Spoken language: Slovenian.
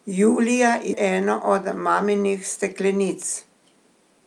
Julija eno od maminih steklenic.